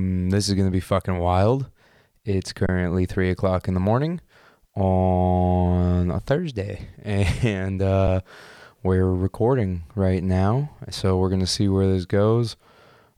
this is going to be fucking wild. It's currently three o'clock in the morning on a Thursday, and uh, we're recording right now. So we're going to see where this goes.